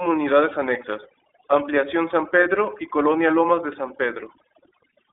comunidades anexas: Ampliación San Pedro y Colonia lomas de San Pedro.